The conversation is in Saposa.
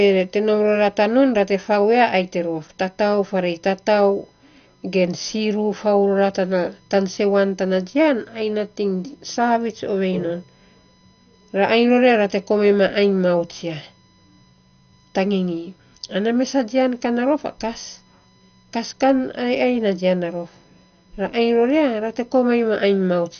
te nom ro ra tanun ra te fau ya ai ta rof, tatau, faarei tatau, gen siiru fau ror ta sewan tana jian, ai nating saviits ovei non. Ra ainy ror ya, ra te komain ma ainy mauts ya, tangingi, ana mes a jian kan a rof a kas. Kas kan ai ai a jian na rof, ai ror ya, ra te komainy ma ainy mauts